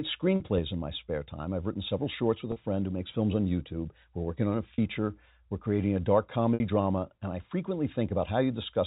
screenplays in my spare time. I've written several shorts with a friend who makes films on YouTube. We're working on a feature. We're creating a dark comedy drama, and I frequently think about how you discuss